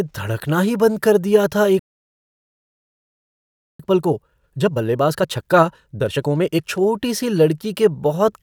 धड़कना ही बंद कर दिया था एक पल को जब बल्लेबाज का छक्का दर्शकों में एक छोटी सी लड़की के बहुत